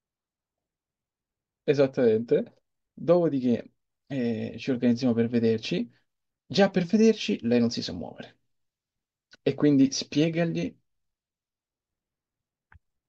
esattamente. Dopodiché eh, ci organizziamo per vederci. Già per vederci lei non si sa muovere. E quindi spiegagli